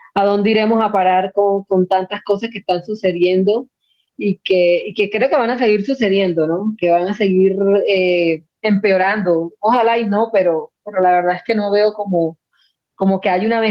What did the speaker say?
a dónde iremos a parar con, con tantas cosas que están sucediendo y que, y que creo que van a seguir sucediendo, ¿no? Que van a seguir eh, empeorando. Ojalá y no, pero, pero la verdad es que no veo como, como que hay una